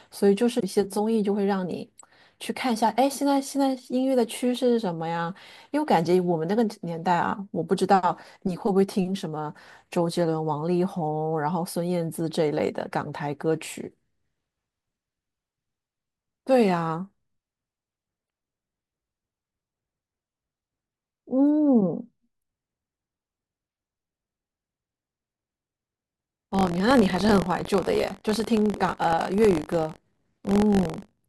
所以就是一些综艺就会让你去看一下，哎，现在现在音乐的趋势是什么呀？因为我感觉我们那个年代啊，我不知道你会不会听什么周杰伦、王力宏，然后孙燕姿这一类的港台歌曲。对呀、嗯，哦，你看，那你还是很怀旧的耶，就是听港呃粤语歌，嗯，